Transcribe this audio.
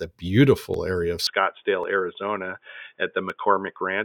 the beautiful area of Scottsdale, Arizona, at the McCormick Ranch,